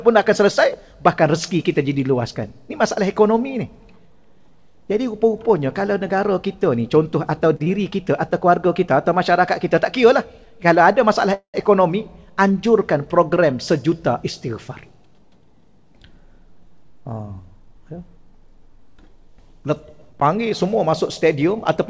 pun akan selesai. Bahkan rezeki kita jadi luaskan. Ini masalah ekonomi ni. Jadi rupa-rupanya kalau negara kita ni contoh atau diri kita atau keluarga kita atau masyarakat kita tak kira lah. Kalau ada masalah ekonomi, anjurkan program sejuta istighfar. Ha. Ya. Lah, panggil semua masuk stadium ataupun